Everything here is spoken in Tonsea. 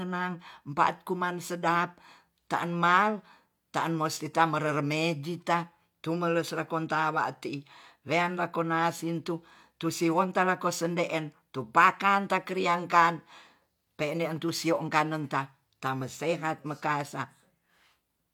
patkuman sedap ta'an mal ta'an mosti tamba reremei jita tumeles rakon tawa te'i lean lakon nasintu tusiwong talako sende'en tupakan takrian kan pe ne tu sio kanenta tambe sehat mekasa